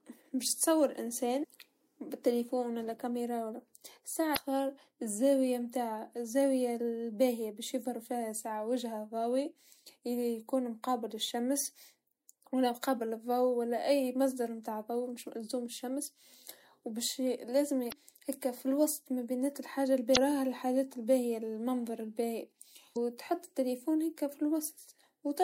باش تصور إنسان بالتيليفون و لا كاميرا ولا، ساعه تختار الزاويه نتاع الزاويه لباهيا باش يضرب فيها ساعه وجه ضاوي، ي-يكون مقابل الشمس و لا مقابل الضو و لا أي مصدر نتاع ضو مش لزوم الشمس و باش لازم هاكا في الوسط ما بينات الحاجه الباهيا وراها الحاجات الباهيه المنظر الباهي و تحط التيليفون هاكا في الوسط و